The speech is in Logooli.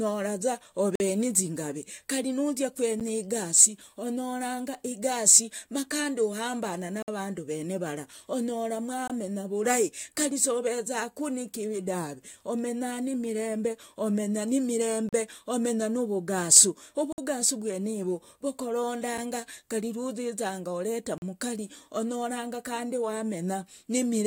kunyora uve ni izingavi. Kari nuzia kwenya igasi. Unyoranga igasina kandi uhambana na vandu vene vara. Unyora mwamenya vurai. Kari siuvezaku ni kivi dave. Umenya ni mirembe. umenya nu vugasu. Uvugasu vuwenivo vukurondanga. Kari ru zizanga ureta mukari. unyoranga umenya ni